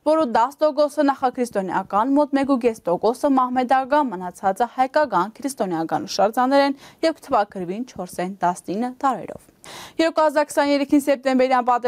որը 10%-ը նախաքրիստոնեական, մոտ 1.5%-ը մահմեդական, մնացածը հայկական, քրիստոնեական շարժաներեն եւ կթվակրվին 4-ին 19 տարերով։ 2023-ին սեպտեմբերյան